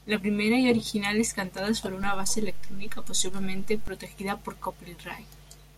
La primera y original es cantada sobre una base electrónica posiblemente protegida por copyright.